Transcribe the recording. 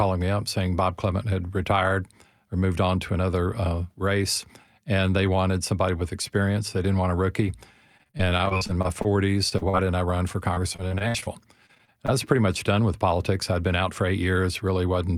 calling me up saying Bob Clement had retired or moved on to another uh, race and they wanted somebody with experience. They didn't want a rookie. And I was in my 40s, so why didn't I run for congressman in Nashville? And I was pretty much done with politics. I'd been out for eight years, really wasn't